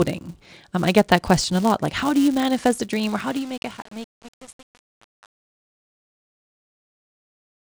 Um, I get that question a lot, like how do you manifest a dream, or how do you make a ha- make make this thing that you want happen, or how do you start a new business? And